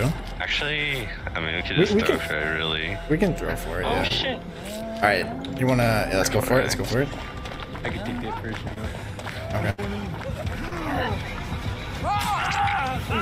Actually, I mean, we could just we, we throw can, for it, really. We can throw for it, oh, yeah. shit! Alright, you wanna... Yeah, let's go for right. it, let's go for it. I could take that first, Okay.